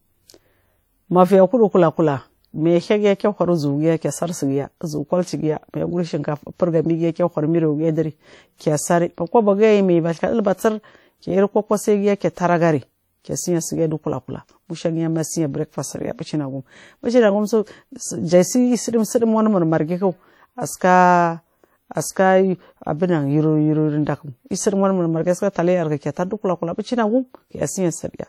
Ma viyi kudu kulakula mayalugiya kehur uzugiya kisar sigiya uzu kucigiya mayagur shinkafa furgami giya haur mirugiya gan kesari tu kobo giya imai yubasuka dilbar sir kiirko kosaigiya ketaragari kesiya sigiya kulakula mu shagi yama siya breakfast ar buchinagim buchinagum su ja sai isidu isu dum wanumur margikiy asika asika abunan yuryur dak isidum wanumur margi asika taliyark ketar dukula kula bucinagum kiasiya sirai